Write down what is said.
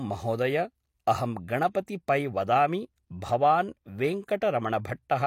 महोदय अहं गणपति पै वदामि भवान् वेङ्कटरमणभट्टः